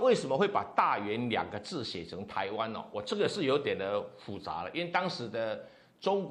为什么会把大元两个字写成台湾呢？我这个是有点的复杂了，因为当时的中